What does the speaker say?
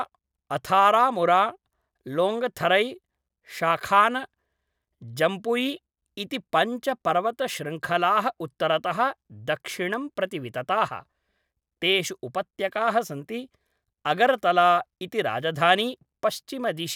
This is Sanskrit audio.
अथारामुरा, लोङ्गथरै, शाखान, जम्पुई इति पञ्च पर्वतशृङ्खलाः उत्तरतः दक्षिणं प्रति वितताः, तेषु उपत्यकाः सन्ति; अगरतला इति राजधानी पश्चिमदिशि